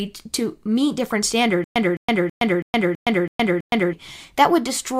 t- to meet different standards, That would destroy